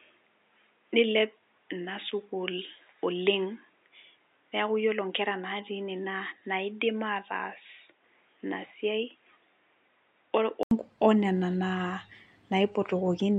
nilep inasukul oleng neeku ore inkera naidim atas Ina siai onena